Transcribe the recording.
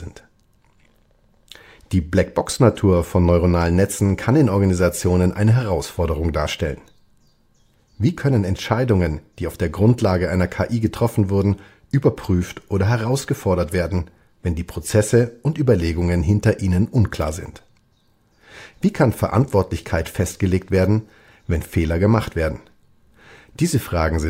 sind. Die Blackbox-Natur von neuronalen Netzen kann in Organisationen eine Herausforderung darstellen. Wie können Entscheidungen, die auf der Grundlage einer KI getroffen wurden, überprüft oder herausgefordert werden, wenn die Prozesse und Überlegungen hinter ihnen unklar sind? Wie kann Verantwortlichkeit festgelegt werden, wenn Fehler gemacht werden? Diese Fragen sind